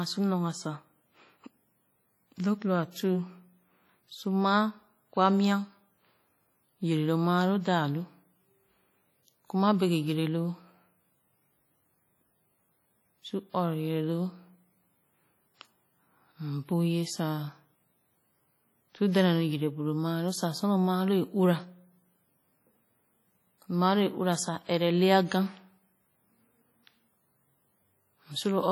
maa su lōg ga sa lōg lo a fuu su maa kwa mia yere lo a tuu su maa kwa mia yere lo maalo daa lu kum a bɛke yere loo su ɔɔrɔ yere loo m bui ye sa su de’dèn nu yere bu lo maa loo sa su lo maa loo ē uwra maa loo ē uwra sa ɛrɛ le aga m su lo